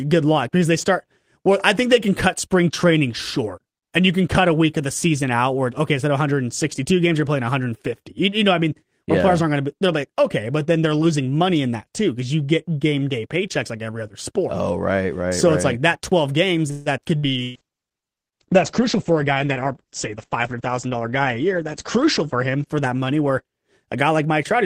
good luck because they start. Well, I think they can cut spring training short and you can cut a week of the season outward. Okay, instead of 162 games, you're playing 150. You, you know, I mean, where yeah. players aren't going to be. They're like, okay, but then they're losing money in that too because you get game day paychecks like every other sport. Oh, right, right. So right. it's like that twelve games that could be that's crucial for a guy in that are say the five hundred thousand dollar guy a year. That's crucial for him for that money. Where a guy like Mike Trout, he's